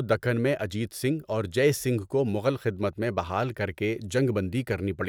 دکن میں اجیت سنگھ اور جَے سنگھ کو مغل خدمت میں بحال کر کے جنگ بندی کرنی پڑی۔